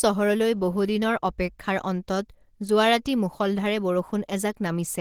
চহৰলৈ বহুদিনৰ অপেক্ষাৰ অন্তত যোৱাৰাতি মূষলধাৰে বৰষুণ এজাক নামিছে